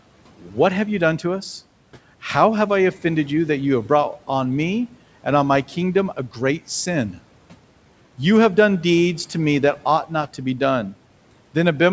What have you done to us? How have I offended you that you have brought on me and on my kingdom a great sin? You have done deeds to me that ought not to be done. Then Abimelech